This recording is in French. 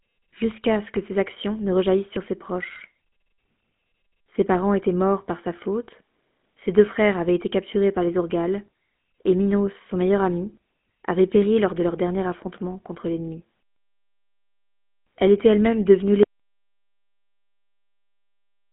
jusqu'à ce que ses actions ne rejaillissent sur ses proches. Ses parents étaient morts par sa faute, ses deux frères avaient été capturés par les Orgales, et Minos, son meilleur ami, avait péri lors de leur dernier affrontement contre l'ennemi. Elle était elle-même devenue l'ennemi